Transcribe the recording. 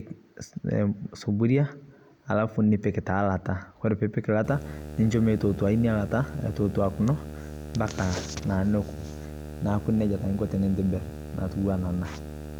suburia alafu nipik taa lataa kore piipik lata ninsho meitootua inia lata aitotuakino mpaka naa nokuu naaku neja taa inko tinintibir natuwana anaa